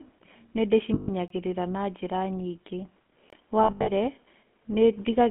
nĩ ndĩcimenyagĩrĩra na njĩra nyingĩ. Wa mbere, nĩ